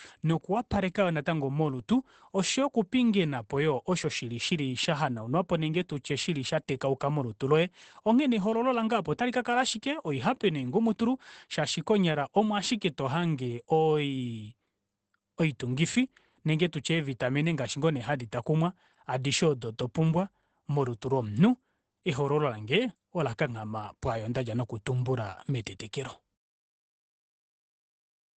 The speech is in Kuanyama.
nokuwapaleka natango molutu oshoyo okupingakenapo yoo osho shili shili shahanaunwapo nenge tuye shili sha tekauka molutuloye. Onghene nee ehoololo lange apa ota likakala ashike oihape noingumutulu shaashi konyala omo ashike tohange oyiii oyitungifi nenge tutye eevitamine ngaashi ngoo nee hadi takumwa adishe oodo topumbwa molutu lomunhu ehoololo lange okanghama pwaayo ndadja noku tumbula metetekelo.